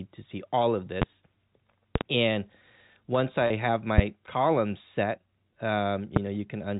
to see all of this. And once I have my columns set, um, you know, you can